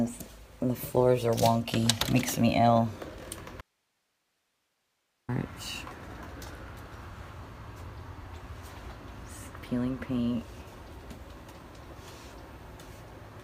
the, when the floors are wonky, makes me ill. porch. Peeling paint.